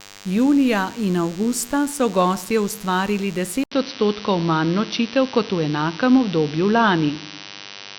Julija in avgusta so gostje ustvarili deset odstotkov manj nočitev kot v enakem obdobju lani.